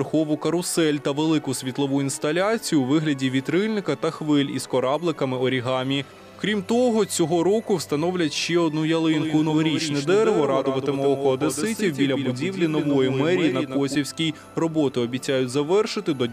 карусель та велику світлову інсталяцію у вигляді вітрильника та хвиль із корабликами орігамі. Крім того, цього року встановлять ще одну ялинку. Новорічне дерево радуватиме око одеситів біля будівлі нової мерії на Косівській. Роботи обіцяють завершити до